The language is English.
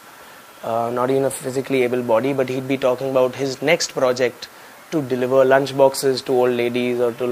uh, not even a physically able body, but he'd be talking about his next project to deliver lunch boxes to old ladies or to